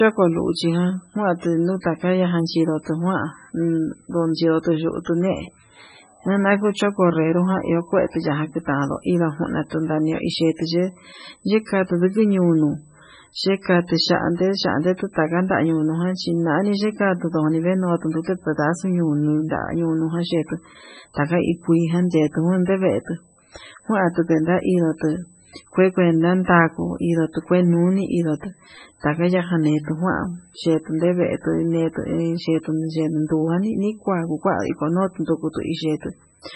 choko luchijan kuanduu ndita kaya'a, chindoto njuan uun chindoto yuu tune ndinaku chukunréro iho kuete kentaduu indó, jundatio ndaniu yetuu ye'é ndekatu ndiki ñunuu cheka tuu cahnde chande tutan, ndajan nduyu ján chinani chikandute venute tondute pedazo nuu ñunda nda'a nunua yetuu, taka ikuijan yetuu nundevi vetuu kuandu kuenta indotu kue kuenda takuu indotu kue nuni indotu takaya tanetu njuan, yetu nevetuu ne'e neto yen nduu kuani nikua kua niko nonduku hi yetuu